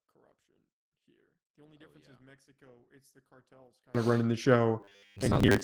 corruption here. The only oh, difference oh, yeah. is Mexico. It's the cartels kind of running the show, it's and here it's